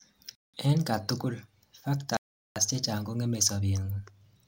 en katugul: factors chechang kongemei sobetngung